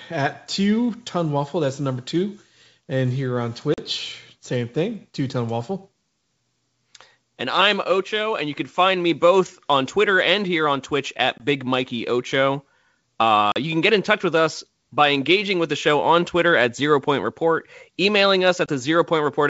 at two ton waffle. That's the number two, and here on Twitch same thing, two ton waffle. And I'm Ocho, and you can find me both on Twitter and here on Twitch at Big Mikey Ocho. Uh, you can get in touch with us by engaging with the show on Twitter at Zero Point Report, emailing us at the Zero Point Report